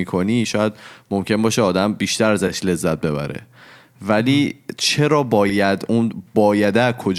میکنی شاید ممکن باشه آدم بیشتر ازش لذت ببره ولی چرا باید اون بایده کجا